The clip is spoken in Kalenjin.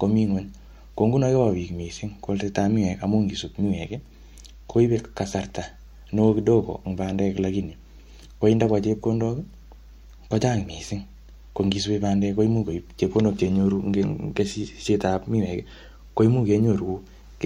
ngweny. Ko nguno kolsetab miwek amum ngisup koibei kasarta neo kudogo kosir pandek lakini nebo chepkondok kochang mising.ko ngisip pandek ko chepjondok cheinyoru eng kesisietab miwek kouyo kenyoru